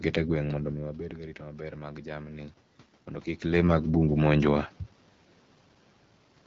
ket e gweng' mondomi wabed garita maber mar jamni mondo kik lee mag bungu kik monjwa?